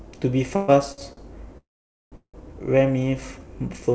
Tubifast